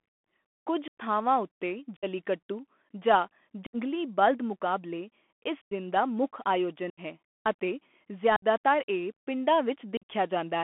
ਕੁੱਝ ਥਾਵਾਂ ਉੱਤੇ, ਜਲੀਕੱਟੂ, ਜਾਂ ਜੰਗਲੀ ਬਲਦ ਮੁਕਾਬਲੇ, ਇਸ ਦਿਨ ਦਾ ਮੁੱਖ ਆਯੋਜਨ ਹੈ ਅਤੇ ਜ਼ਿਆਦਾਤਰ ਇਹ ਪਿੰਡਾਂ ਵਿੱਚ ਦੇਖਿਆ ਜਾਂਦਾ